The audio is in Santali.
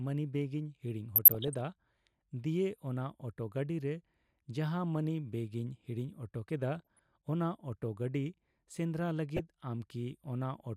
ᱢᱟᱱᱤᱵᱮᱜᱽᱤᱧ ᱦᱤᱲᱤᱧ ᱦᱚᱴᱚ ᱞᱮᱫᱟ ᱾ ᱫᱤᱭᱮ ᱚᱱᱟ ᱚᱴᱮ ᱜᱟᱰᱤ ᱨᱮ ᱡᱟᱦᱟᱸ ᱢᱟᱱᱤ ᱵᱮᱜᱤᱧ ᱦᱤᱲᱤᱧ ᱦᱚᱴᱚ ᱠᱮᱫᱟ ᱚᱱᱟ ᱚᱴᱳ ᱜᱟᱰᱤ ᱥᱮᱸᱫᱽᱨᱟ ᱞᱟᱜᱤᱫ ᱟᱢᱠᱤ ᱚᱱᱟ